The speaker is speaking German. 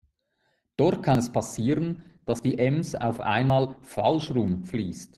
Dort kann es passieren, dass die Ems auf einmal „falsch rum“ fließt.